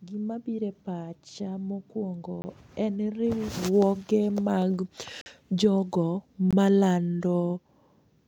Gima bire pacha mokuongo en riuruoge mag jogo malando